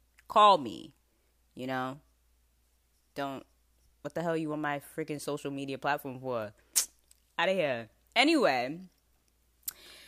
Call me. You know? Don't. What the hell you on my freaking social media platform for? Out of here. Anyway